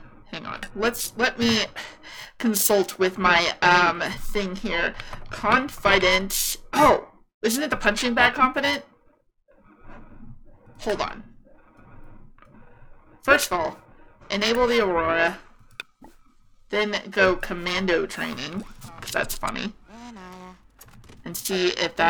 Hang on. Let's let me consult with my um thing here. Confident. Oh, isn't it the punching bag confident? Hold on. First of all, enable the Aurora. Then go commando training, because that's funny. And see if